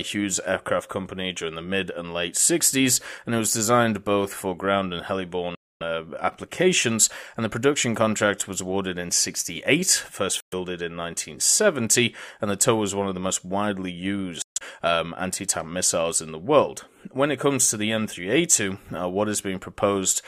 Hughes Aircraft Company during the mid and late 60s, and it was designed both for ground and heliborne uh, applications. And the production contract was awarded in 68, first fielded in 1970, and the TOW was one of the most widely used um, anti tank missiles in the world. When it comes to the M3A2, uh, what is being proposed